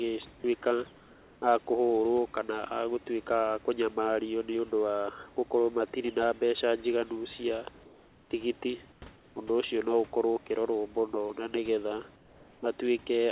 magĩtuĩka a kũhũrwo kana agũtuĩka a kũnyamario nĩũndũ wa gũkrowo matirĩ na mbeca njiganu cia tigiti. Ũndũ ũcio no ũkorwo ũkĩrorwo mũno na nĩgetha matuĩke